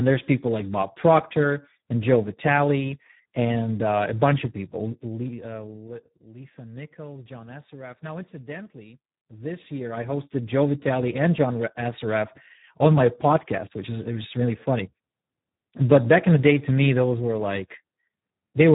there's people like bob proctor and joe vitale and uh, a bunch of people Le- uh, Le- lisa nichols john Assaraf. now incidentally this year i hosted joe vitale and john Assaraf on my podcast which is it was really funny but back in the day to me those were like they were